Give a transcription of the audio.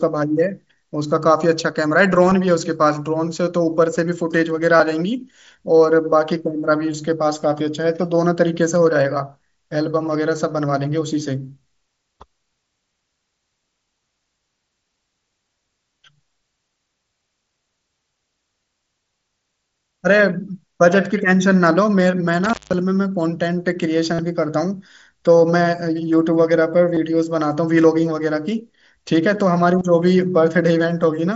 भाई है उसका काफी अच्छा कैमरा है ड्रोन भी है उसके पास ड्रोन से तो ऊपर से भी फुटेज वगैरह आ जाएंगी और बाकी कैमरा भी उसके पास काफी अच्छा है तो दोनों तरीके से हो जाएगा एल्बम वगैरह सब बनवा लेंगे उसी से अरे बजट की टेंशन ना लो मैं मैं ना असल में मैं कंटेंट क्रिएशन भी करता हूँ तो मैं यूट्यूब वगैरह पर वीडियोस बनाता हूँ व्लॉगिंग वगैरह की ठीक है तो हमारी जो भी बर्थडे इवेंट होगी ना